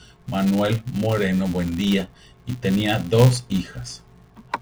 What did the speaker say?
Manuel Moreno-Buendía y tenía dos hijas.